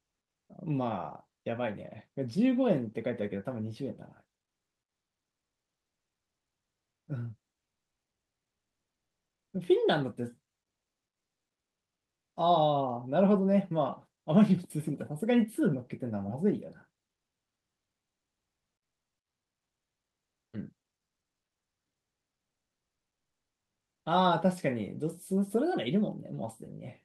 まあ、やばいね。15円って書いてあるけど、多分20円だな。うん。フィンランドって、ああ、なるほどね。まあ、あまりに普通すぎた。さすがに2乗っけてるのはまずいよな。うん。ああ、確かに。どそ、それならいるもんね、もうすでにね。